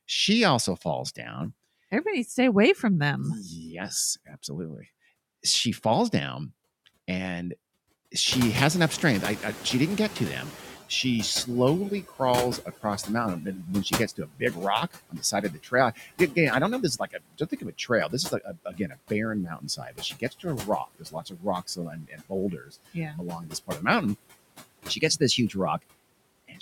She also falls down. Everybody stay away from them. Yes, absolutely. She falls down and she has enough strength. I, I, she didn't get to them. She slowly crawls across the mountain. And when she gets to a big rock on the side of the trail, again, I don't know if this is like a, don't think of a trail. This is, like a, again, a barren mountainside, but she gets to a rock. There's lots of rocks and, and boulders yeah. along this part of the mountain. She gets to this huge rock and